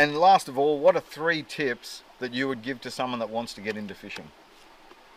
and last of all, what are three tips that you would give to someone that wants to get into fishing?